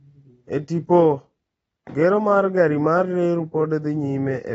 E tipo: Gero mar gari mar reru pod dhi nyime e